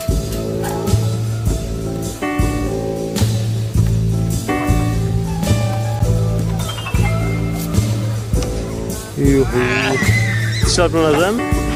you hoo Shot one of them?